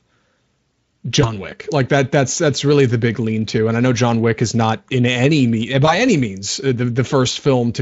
John Wick. Like that that's that's really the big lean to. And I know John Wick is not in any me- by any means uh, the, the first film to